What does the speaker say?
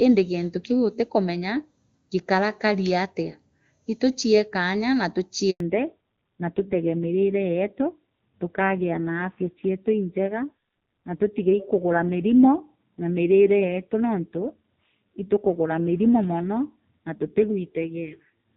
indi gintu kiu litikumenyaa gikarakani atia itchlee karga na tuichiende na tutege mirine yeeth tukaagia mafya chieth injega na tuitige iikugura minmo na mirire yetu nontu itukugura mirimu mona naa tutigwitegera.